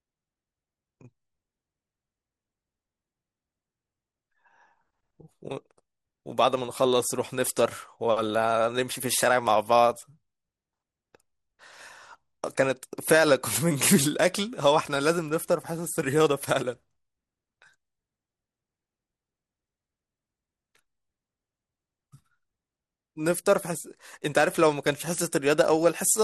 و- وبعد ما نخلص نروح نفطر ولا نمشي في الشارع مع بعض كانت فعلا كنا بنجيب الاكل هو احنا لازم نفطر في حصص الرياضه فعلا نفطر في حص... انت عارف لو ما كانش حصه الرياضه اول حصه